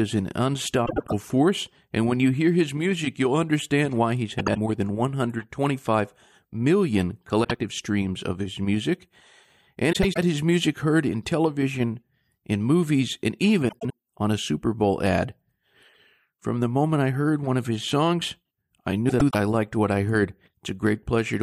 is an unstoppable force, and when you hear his music, you'll understand why he's had more than 125 million collective streams of his music. And he's had his music heard in television, in movies, and even on a Super Bowl ad. From the moment I heard one of his songs, I knew that I liked what I heard. It's a great pleasure to